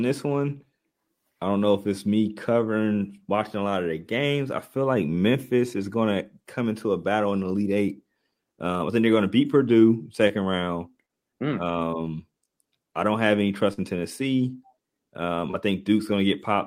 this one. I don't know if it's me covering, watching a lot of the games. I feel like Memphis is going to come into a battle in the Elite Eight. Uh, I think they're going to beat Purdue second round. Mm. Um, I don't have any trust in Tennessee. Um, I think Duke's going to get popped